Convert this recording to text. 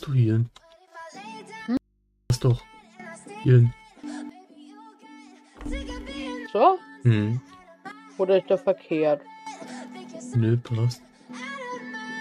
du hier? Hm? Was doch? Hier. So? Hm. Oder ist der verkehrt? Nö, passt.